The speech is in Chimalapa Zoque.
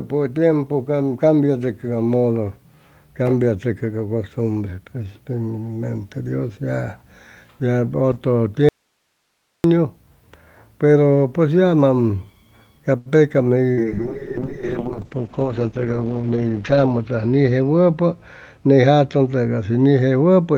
yʉpʉ tiempu cambiachʉcʉ ca modo cambiachʉcʉ cap ca costumbre primerante dios ya otro tiempu añu pero pues yamam ca pecam hʉy nijejwʉpʉ cosa tʉgay ni tzamʉ hʉy nijejwʉpʉ ni jatʉntʉgay hʉy nijejwʉpʉ